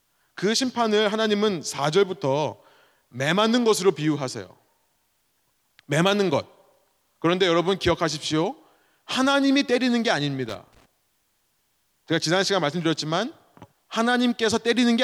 그 심판을 하나님은 4절부터 매 맞는 것으로 비유하세요. 매 맞는 것. 그런데 여러분 기억하십시오. 하나님이 때리는 게 아닙니다. 제가 지난 시간 말씀드렸지만 하나님께서 때리는 게